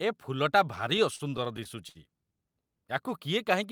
ଏ ଫୁଲଟା ଭାରି ଅସୁନ୍ଦର ଦିଶୁଚି । ୟାକୁ କିଏ କାହିଁକି